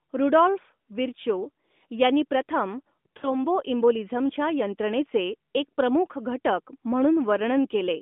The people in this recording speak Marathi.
रुडॉल्फ विर्चो यांनी प्रथम थ्रोम्बोइम्बोलिझमच्या यंत्रणेचे एक प्रमुख घटक म्हणून वर्णन केले.